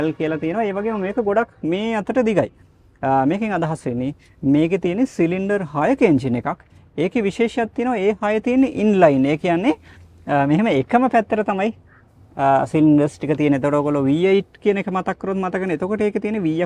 කියලා තියෙනවා. ඒ වගේම මේක ගොඩක් මේ අතට දිගයි. මේකෙන් අදහස් වෙන්නේ මේකේ තියෙන සිලින්ඩර් 6ක එන්ජින් එකක්. ඒකේ විශේෂයක් තියෙනවා ඒ 6 තියෙන ඉන්ලයින්. ඒ කියන්නේ මෙහෙම එකම පැත්තට තමයි සිලින්ඩර්ස් ටික තියෙන. එතකොට ඔයගොල්ලෝ V8 කියන එක මතක් කරොත් මතකනේ. එතකොට ඒකේ තියෙන V